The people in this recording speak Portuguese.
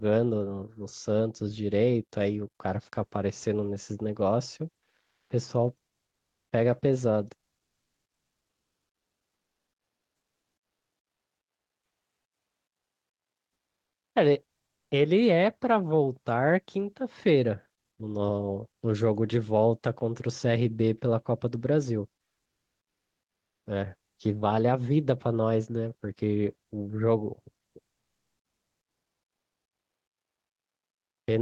jogando no, no Santos direito, aí o cara fica aparecendo nesses negócios, o pessoal pega pesado. Ele, ele é para voltar quinta-feira no, no jogo de volta contra o CRB pela Copa do Brasil, né? Que vale a vida para nós, né? Porque o jogo,